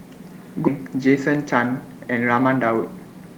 Keng Jason Chan and Raman Daud